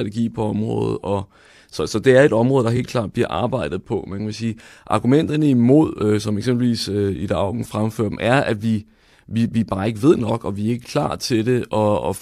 strategi på området, og så, så det er et område, der helt klart bliver arbejdet på. Man kan sige, argumenterne imod, øh, som eksempelvis øh, Ida Augen fremfører dem, er, at vi, vi, vi bare ikke ved nok, og vi er ikke klar til det, og, og